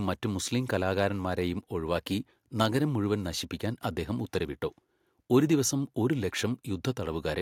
മറ്റ് മുസ്ലീം കലാകാരന്മാരെയും ഒഴിവാക്കി നഗരം മുഴുവൻ നശിപ്പിക്കാൻ അദ്ദേഹം ഉത്തരവിട്ടു, ഒരു ദിവസം ഒരു ലക്ഷം യുദ്ധത്തടവുകാരെ